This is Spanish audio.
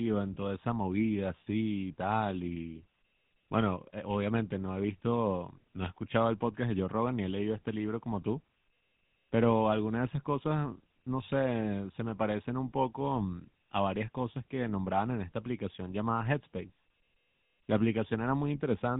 en toda esa movida así y tal. Y bueno, eh, obviamente no he visto, no he escuchado el podcast de Joe Rogan ni he leído este libro como tú. Pero algunas de esas cosas, no sé, se me parecen un poco mm, a varias cosas que nombraban en esta aplicación llamada Headspace. La aplicación era muy interesante,